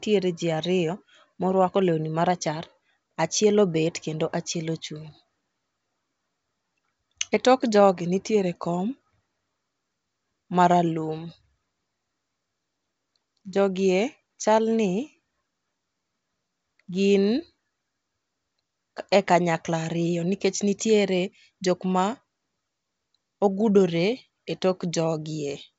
nitiere ji ariyo morwako lewni marachar, achiel obet kendo achiel ochung', .E tok jogi nitiere kom maralum. Jogi e chalni gin e kanyakla ariyo nikech nitiere jok ma ogudore e tok jogie.